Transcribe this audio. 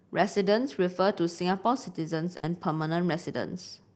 residents refer to Singapore citizens and permanent residents